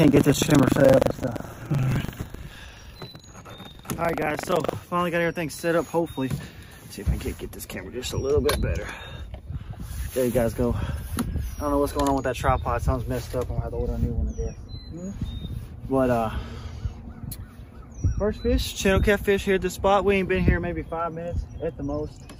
can't get this camera set up and stuff. All right. All right, guys, so finally got everything set up, hopefully. Let's see if I can get this camera just a little bit better. There you guys go. I don't know what's going on with that tripod. Sounds messed up. I'm gonna have to order a new one, I guess. Mm -hmm. But uh, first fish, channel catfish here at this spot. We ain't been here maybe five minutes at the most.